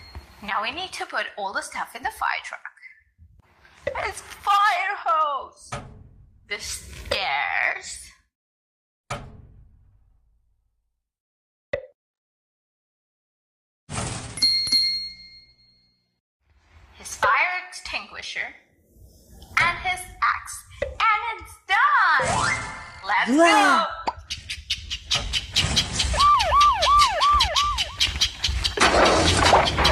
Now we need to put all the stuff in the fire truck. It's fire hose. The stairs. His fire extinguisher and his axe, and it's done. Let's go.